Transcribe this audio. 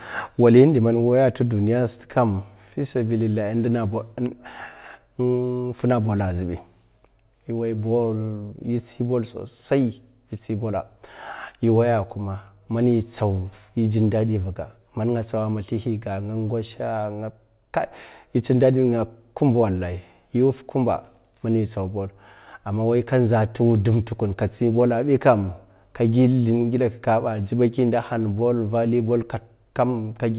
Swali diman en waya t'duni sat kam fisi bilal lai kam, en ndna yi tsiball sosai yi tsi balla, yi waya kuma man yi tsaw yi tsin daɗi vuga man nga tsawa mazlihi ga nga ngoshe, yi tsin daɗi n'nga kumba yi wufa man yi staw boll ama man kaza t'wudun tukun katsi bolla ɓi kam, ka gi zlin ngidekeke ɓa va taki nda hand boll, vati boll kam ka